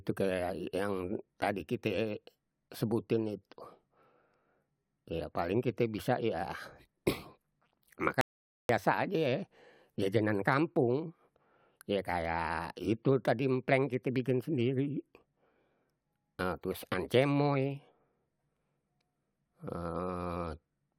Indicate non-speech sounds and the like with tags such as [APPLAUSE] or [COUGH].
gitu kayak yang tadi kite sebutin itu, ya paling kite bisa ya [NOISE] makanan biasa aje jajanan kampung ye kayak itu tadi mpleng kite bikin sendiri terus ancemoy [HESITATION]